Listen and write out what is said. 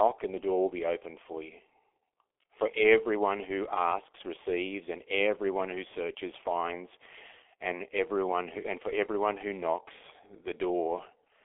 Knock, and the door will be opened for you. For everyone who asks receives, and everyone who searches finds, and everyone who, and for everyone who knocks, the door